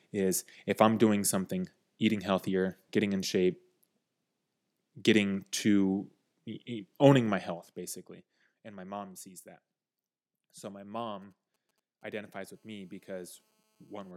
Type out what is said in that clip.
is if I'm doing something, eating healthier, getting in shape, getting to owning my health basically, and my mom sees that. So my mom identifies with me because one we're